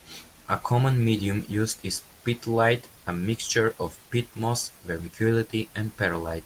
A common medium used is 'peat-lite', a mixture of peat moss, vermiculite, and perlite.